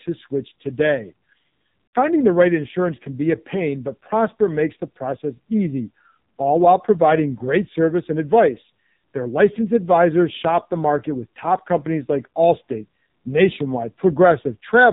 to switch today. Finding the right insurance can be a pain, but Prosper makes the process easy, all while providing great service and advice. Their licensed advisors shop the market with top companies like Allstate, Nationwide, Progressive, Travelers,